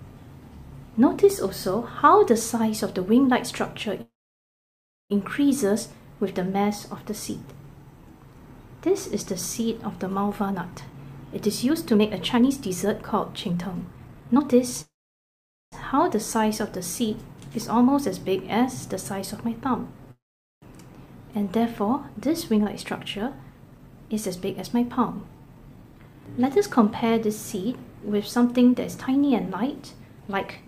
Notice also how the size of the wing-like structure increases with the mass of the seed. This is the seed of the malva nut. It is used to make a Chinese dessert called cheng-teng. Notice how the size of the seed is almost as big as the size of my thumb. And therefore, this wing-like structure is as big as my palm. Let us compare this seed with something that is tiny and light, like